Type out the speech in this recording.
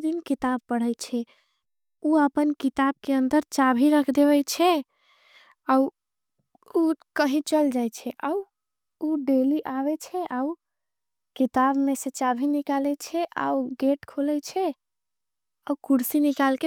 दिन किताब पढ़ाईच्छे। वो अपन किताब के अंदर चाभी रख देवाईच्छे वो कहीं। चल जाईच्छे वो डेली आवेच्छे किताब में से चाभी निकालेच्छे। गेट खोलेच्छे कुड़सी निकाल के